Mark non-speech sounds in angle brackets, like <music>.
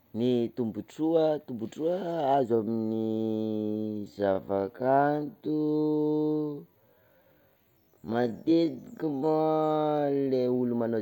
ny tombontsoa- tombontsoa azo amin'ny <hesitation> zavakanto, matetiky ma le olo manao